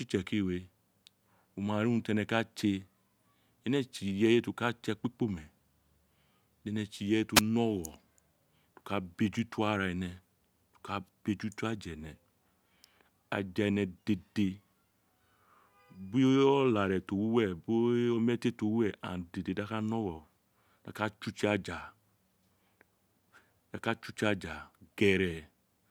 itseki ifi we wo ma ri urun tí end ka tse éne éè tsi ireye ti o ka tsi ekpi kpo di ene tsi irẹye tí mu ọghẹ tí o ka bejuto ara ara éné ba bejuto aja énè aja ene dèdè bí ọlarẹ bí omabu dí agan ka mu ogho di agha katse utse ayá dí a ka tse utse aja gérè